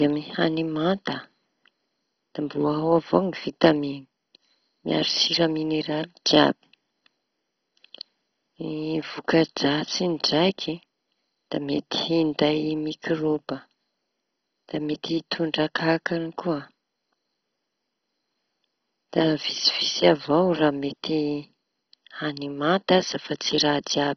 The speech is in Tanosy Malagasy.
amin'ny hañi manta da mbö ao avao ny vitaminy miaro sira mineraly jiaby. Ny voka-dratsy ndraiky da mety hinday mikraoba, da mety hitondra kankaña koa. Da vitsy vitsy avao raha mety hani-manta aza tsy raha jiaby